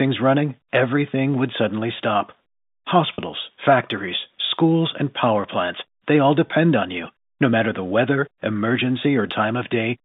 things running, everything would suddenly stop. Hospitals, factories, schools, and power plants, they all depend on you. No matter the weather, emergency, or time of day,